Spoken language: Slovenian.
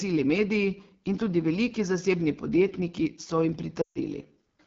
oglasili mediji, in tudi veliki zasebni podjetniki so jim pritrdili.